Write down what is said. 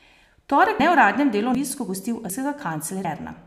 V torek neuradnem delovnem obisku gostil avstrijskega kanclerja Kerna.